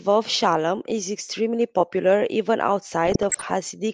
Shalom" is extremely popular even outside of Hasidic